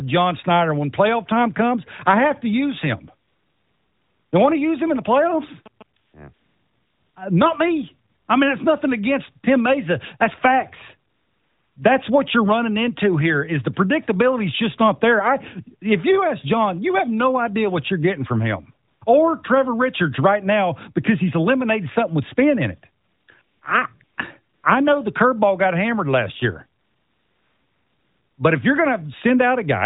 of John Schneider. When playoff time comes, I have to use him. You want to use him in the playoffs? Yeah. Uh, not me. I mean, that's nothing against Tim Mayza. That's facts that's what you're running into here is the predictability's just not there. I if you ask John, you have no idea what you're getting from him. Or Trevor Richards right now because he's eliminated something with spin in it. I I know the curveball got hammered last year. But if you're gonna send out a guy